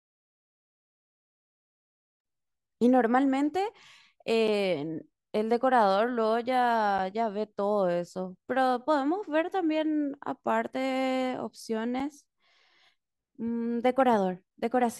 Y normalmente eh, el decorador luego ya, ya ve todo eso, pero podemos ver también aparte opciones, mm, decorador, decoración,